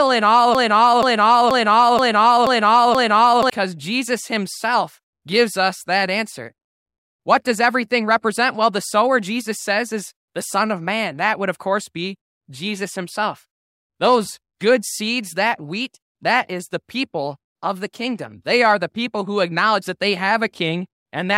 in all of because Jesus himself gives us that answer. What does everything represent? Well, the sower, Jesus says, is the Son of Man. That would, of course, be Jesus himself. Those good seeds, that wheat, that is the people of the kingdom. They are the people who acknowledge that they have a king and